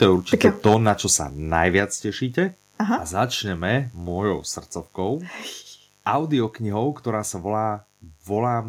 je určite to, na čo sa najviac tešíte. Aha. A začneme mojou srdcovkou. Audioknihou, ktorá sa volá Volám